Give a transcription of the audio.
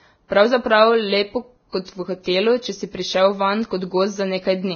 Pravzaprav lepo kot v hotelu, če si prišel vanj kot gost za nekaj dni.